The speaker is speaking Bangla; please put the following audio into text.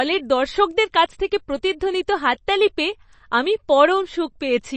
হলের দর্শকদের কাছ থেকে প্রতিধ্বনিত হাততালি পেয়ে আমি পরম সুখ পেয়েছি!